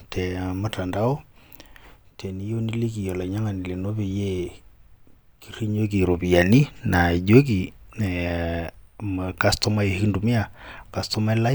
te mutandao teniyu niliki olainyang'ani lino peyiee kirrinyoki iropiani naa ijoki eeh kastomai oshi lintumia, kastomai lai